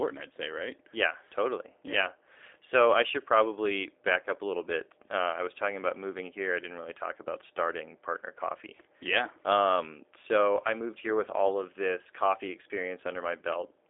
important, I'd say, right? Yeah, totally. Yeah. yeah. So I should probably back up a little bit. Uh, I was talking about moving here. I didn't really talk about starting Partner Coffee. Yeah. Um, so I moved here with all of this coffee experience under my belt,